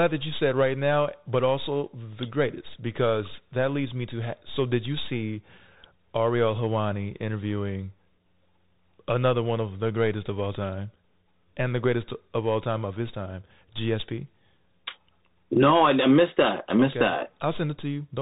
that you said right now, but also the greatest because that leads me to. Ha- so, did you see Ariel Helwani interviewing another one of the greatest of all time, and the greatest of all time of his time, GSP? No, I, I missed that. I missed okay. that. I'll send it to you. Don't